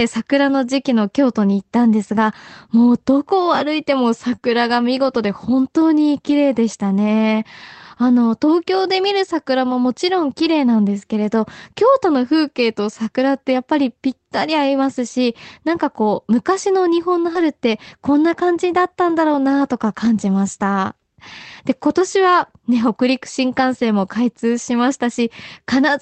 桜の時期の京都に行ったんですがもうどこを歩いても桜が見事で本当に綺麗でしたねあの東京で見る桜ももちろん綺麗なんですけれど京都の風景と桜ってやっぱりぴったり合いますしなんかこう昔の日本の春ってこんな感じだったんだろうなとか感じました。で今年はね北陸新幹線も開通しましたし金